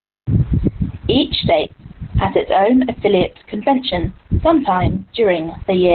Each state has its own affiliate convention sometime during the year.